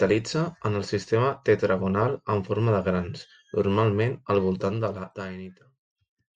Cristal·litza en el sistema tetragonal en forma de grans, normalment al voltant de la taenita.